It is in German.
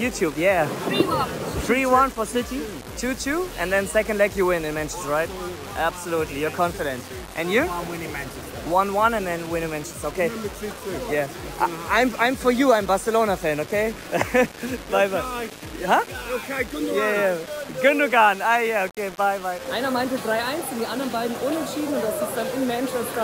YouTube, yeah. 3-1. 3-1 for City, 2-2. And then second leg you win in Manchester, right? Absolutely, you're confident. And you? One win in Manchester. One one and then win in Manchester. Okay. Remember two two. Yeah. I, I'm, I'm for you. I'm Barcelona fan. Okay. bye bye. Huh? Okay, Gundogan. Yeah, yeah. Gundogan. Ah yeah. Okay. Bye bye. Einer meinte 3-1 und die anderen beiden unentschieden und dass sie es dann in Manchester